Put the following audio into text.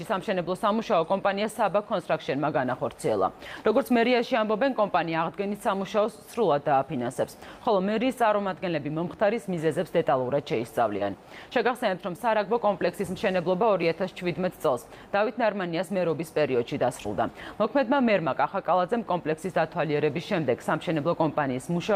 სამშენებლო სამუშაო კომპანია Saba Construction-მა განახორციელა. როგორც მერიაში ამბობენ, კომპანია აღდგენის სამუშაოს სრულად დააფინანსებს, ხოლო მერიის წარმომადგენლები მომხდარის მიზეზებს დეტალურად შეისწავლიან. შეგახსენებთ, რომ სარაგბო კომპლექსის მშენებლობა 2017 წელს დავით ნარმანიას მერობის პერიოდში დასრულდა. მოქმედმა მერმა კახაკალაძემ კომპლექსის დათვალიერება დაბრუნების შემდეგ სამშენებლო კომპანიის მუშაობა